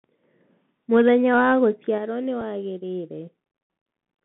mũthenya wa gũciarwo niwagiriire